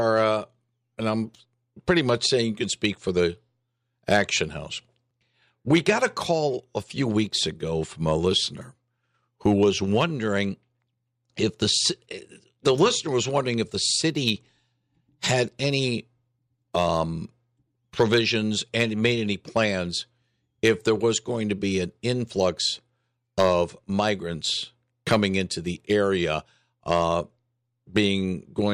Chara, and I'm pretty much saying you can speak for the Action House. We got a call a few weeks ago from a listener who was wondering if the the listener was wondering if the city had any um, provisions and made any plans if there was going to be an influx of migrants coming into the area. Uh, being going